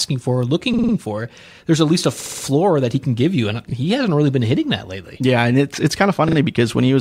for or looking for. There's at least a floor that he can give you, and he hasn't really been hitting that lately. Yeah, and it's it's kind of funny because when he was